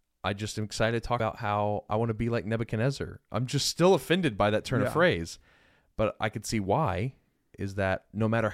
"I just am excited to talk about how I want to be like Nebuchadnezzar," I'm just still offended by that turn yeah. of phrase, but I could see why. Is that no matter